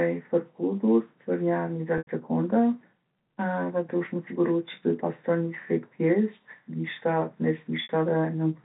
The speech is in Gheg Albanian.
i fërku durt për nja nizet sekonda edhe duhesh mu siguru që po i pastron pjestë, gishtat, mes gishtave, nën